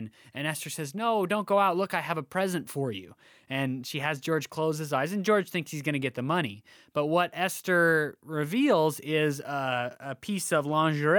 And Esther says, No, don't go out. Look, I have a present for you. And she has George close his eyes, and George thinks he's going to get the money. But what Esther reveals is a, a, piece of lingerie